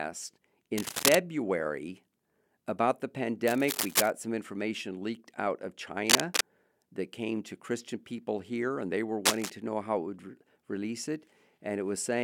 in February about the pandemic. We got some information leaked out of China that came to Christian people here, and they were wanting to know how it would re- release it. And it was saying